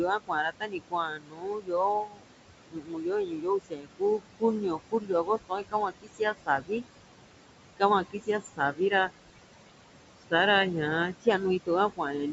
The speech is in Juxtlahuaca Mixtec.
ha kuaña ra ta ni kuaa nùù yó´o u´un yó´o iñu yó´o usia ñaku junio julio agosto ka ika hua kisía savi ra sa´ra sianu itu ha kuaa´ña